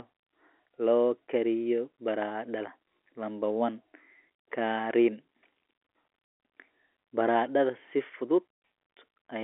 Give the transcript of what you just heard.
kariyo baradhada: 1. Karin Baradhada si fudud